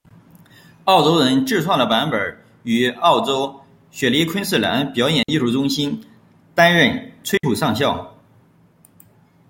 澳洲人自创的版本于澳洲雪梨昆士兰表演艺术中心担任崔普上校。